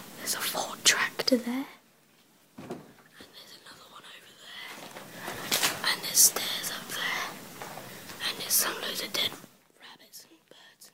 There's a Ford tractor there. a dead rabbits.